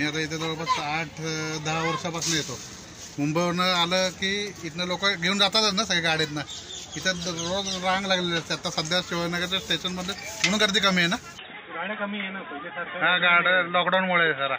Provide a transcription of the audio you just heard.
आता इथे जवळपास आठ दहा वर्षापासून येतो मुंबईवरनं आलं की इथनं लोक घेऊन जातातच ना सगळ्या गाडीतनं इथं रोज रांग लागलेली असते आता सध्या शिवनगरच्या स्टेशनमध्ये म्हणून गर्दी कमी आहे ना गाड्या कमी आहे ना ह्या हा गाड्या लॉकडाऊनमुळे जरा